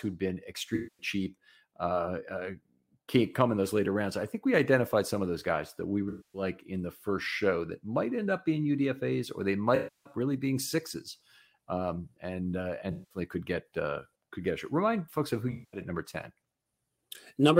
who'd been extremely cheap. Uh, uh, keep coming those later rounds. I think we identified some of those guys that we really like in the first show that might end up being UDFA's or they might really being sixes, um, and uh, and definitely could get uh, could get a shot. Remind folks of who you at number ten. Number